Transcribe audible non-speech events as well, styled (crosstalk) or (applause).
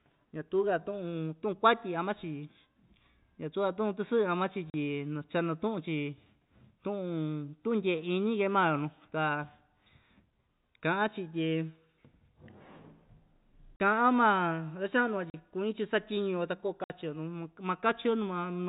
ñatu‑ka tu'un tu'un kuatyi ama‑chi ñasu‑ka tu'un tɨsɨ'ɨ ama‑chi tyi chanatu'un‑chi tu'un tu'un ndyee iñi kee maa‑yo nu ta ka'an‑chi tyi ka'an maa ra‑cha'nu van tyi kuñi‑chi satyiñu‑yo ta koo kachio nuu (unintelligible) makachio (unintelligible) tu